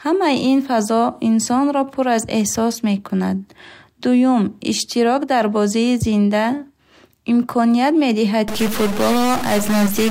Ҳамаи ин фазо инсонро пур аз эҳсос мекунад. Дуюм, иштирок дар бозии зинда имконият медиҳад, ки футболро аз наздик